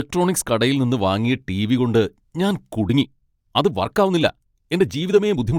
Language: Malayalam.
ഇലക്ട്രോണിക്സ് കടയിൽ നിന്ന് വാങ്ങിയ ടി.വി. കൊണ്ട് ഞാൻ കുടുങ്ങി, അത് വർക്കാവുന്നില്ല, എന്റെ ജീവിതമേ ബുദ്ധിമുട്ടാക്കി.